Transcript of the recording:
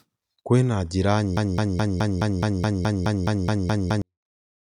kwĩna njĩra nyingĩ